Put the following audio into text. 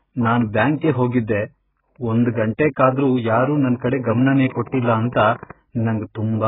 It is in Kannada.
ನಾನ್ ಬ್ಯಾಂಕ್ಗೆ ಹೋಗಿದ್ದೆ ಒಂದ್ ಗಂಟೆ ಕಾದ್ರೂ ಯಾರೂ ನನ್ ಕಡೆ ಗಮ್ನನೇ ಕೊಟ್ಟಿಲ್ಲ ಅಂತ ನಂಗ್ ತುಂಬಾ